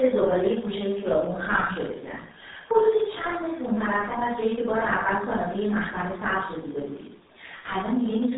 زباله گوشه خیابون خم شده بودن. حدود چند متر اون طرفتر از جایی که بار اول کاناپه مخمل سبز رو دیده بودیم. الان دیگه